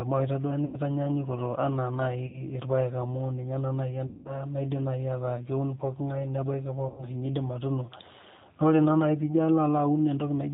mawaita duo enkitanyanyukoto enaa naai ilpaek amuu ninyee naa naaji naidim ataa keun pookin ngae nebaiki pookin ngae nindiim aatuno na oree naa naji tenijo alo aun entoki naijo